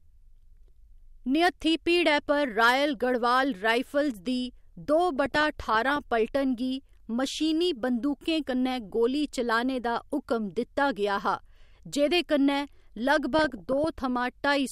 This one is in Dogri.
निहत्थी भीड़ै पर रायल गढ़वाल राइफल्स दी दो बटा ठारां पल्टन गी मशीनी बंदूकें कन्नै गोली चलाने दा हुकम दित्ता गेआ हा, जेह्कन्नै लगभग दो थमां ढाई